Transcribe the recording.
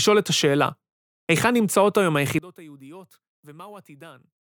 ולשאול את השאלה, היכן נמצאות היום היחידות היהודיות ומהו עתידן?